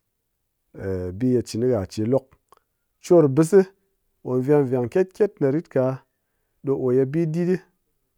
bi ye chin khi ha che lok. Chor bis si o veng veng kyet kyet na ritka ɗo ye bi dit